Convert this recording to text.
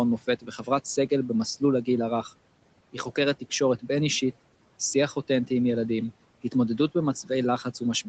מופת וחברת סגל במסלול הגיל הרך. היא חוקרת תקשורת בין-אישית, שיח אותנטי עם ילדים, התמודדות במצבי לחץ ומשבר,